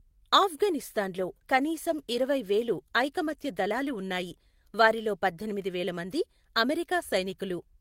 ఆఫ్ఘనిస్తాన్లో కనీసం ఇరవై వేలు ఐకమత్య దళాలు ఉన్నాయి, వారిలో పద్దెనిమిది వేల మంది అమెరికా సైనికులు.